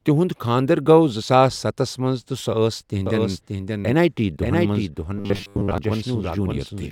تہنٛد خانٛدر گوٚو زٕساس ستَس منٛز تہٕ سۄ ٲسۍ تہنٛدٮ۪ن این آٮٔی ٹی دۄہَن منٛز جشنو راگھون سنٛز جونیئر تہِ۔